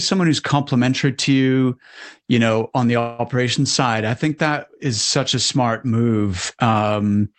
someone who's complementary to you, you know, on the operations side. I think that is such a smart move. Um,